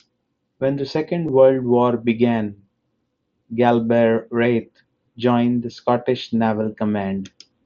When the Second World War began, Galbraith joined the Scottish Naval Command.